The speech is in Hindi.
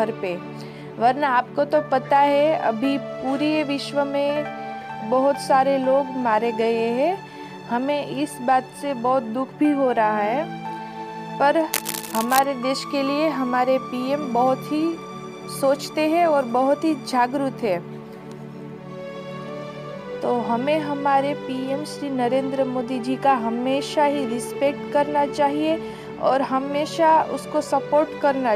पे वरना आपको तो पता है अभी पूरे विश्व में बहुत सारे लोग मारे गए हैं हमें इस बात से बहुत दुख भी हो रहा है पर हमारे देश के लिए हमारे पीएम बहुत ही सोचते हैं और बहुत ही जागरूक है तो हमें हमारे पीएम श्री नरेंद्र मोदी जी का हमेशा ही रिस्पेक्ट करना चाहिए और हमेशा उसको सपोर्ट करना